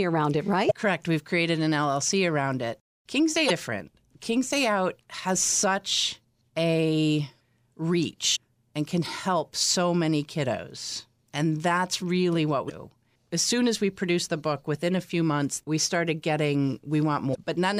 around it, right? Correct. We've created an LLC around it. King's Day different. King's Day Out has such a reach and can help so many kiddos. And that's really what do. As soon as we produced the book, within a few months, we started getting, we want but not